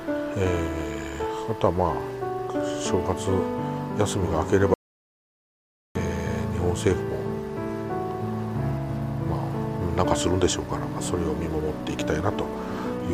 えー、あとはまあ正月休みが明ければ、えー、日本政府もまなんかするんでしょうから、まあ、それを見守っていきたいなとい